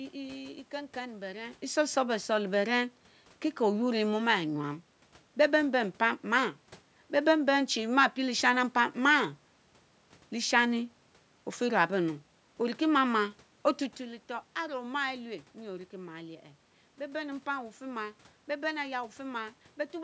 eeh kenken le beren; Ɛ'tsorr tsorr beh tsorr keko oyuorr mom ehh nyam. Bey benben mpam; maa béy benben chi ma pie leshani Ɛ'mpam máá. Leshani ofi ruabo enu oriki mama otutue le'ator aré oma elue enyi orike má elieh. Béy benu mpam wéy ofima; béy benu áyá wey ofiema, béy tuobo